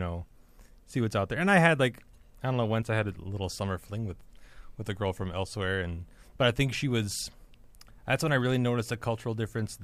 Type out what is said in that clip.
know see what's out there. And I had like I don't know. Once I had a little summer fling with with a girl from elsewhere, and but I think she was. That's when I really noticed a cultural difference